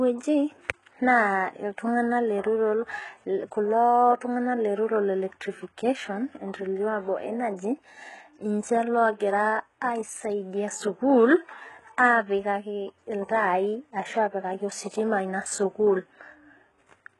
tenewuji naa iltunganak le rural kuloo tunganak le rural electrification and renewable energy ninche oogira aisaidia sukuul aapikaki iltaai ashua apikaki ositima ina sukuul